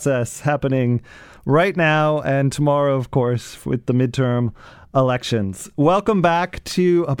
process happening right now and tomorrow, of course, with the midterm elections. Welcome back to A